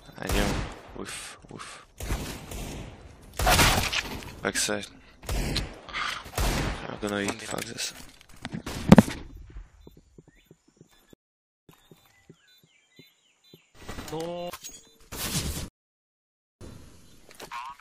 I know. Woof, woof. Backside. I'm gonna eat fuck this. No.